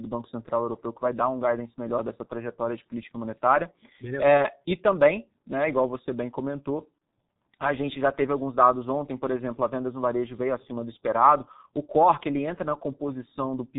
do Banco Central Europeu, que vai dar um guidance melhor dessa trajetória de política monetária. É, e também né? Igual você bem comentou. A gente já teve alguns dados ontem, por exemplo, a vendas no varejo veio acima do esperado. O COR, que ele entra na composição do PIB